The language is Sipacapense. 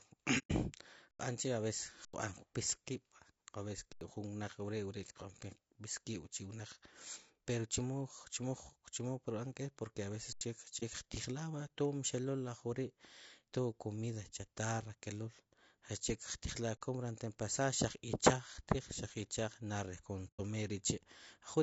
como qb'an chi' a veces kqb'an qpis qib', k'o veces, ke jun wnaq wre' ke qb'ankeen, kpis kib' chu wnaq, pero chemoo, chemoo, chemoo keb'an, porque veces che, che qtijla' va todo mi xeluul ajk'ori' todo comida chatarra keluul, xaq che qtijla', como re' antepasado xaq ichaaj ktiij, xaq ichaaj nare' consomé ri chi', ajk'ori'